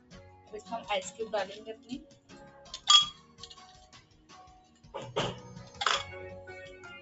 अब इसमें हम आइस क्यूब डालेंगे अपनी